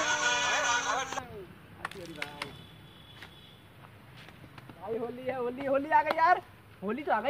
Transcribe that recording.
भाई होली है होली होली आ गई यार होली तो आ